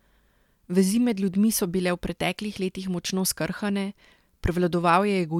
Vezi med ljudmi so bile v preteklih letih močno skrhane, prevladoval je